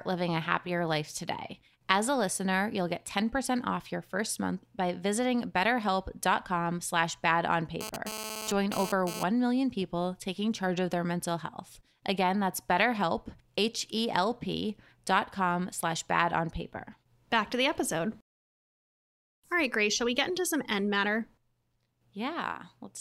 living a happier life today. As a listener, you'll get 10% off your first month by visiting betterhelp.com slash bad on paper. Join over 1 million people taking charge of their mental health. Again, that's betterhelp, H-E-L-P dot com slash bad on paper. Back to the episode. All right, Grace, shall we get into some end matter? Yeah, let's